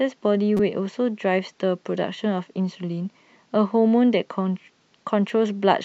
body weight also drives the production of insulin A hormone that come controls blood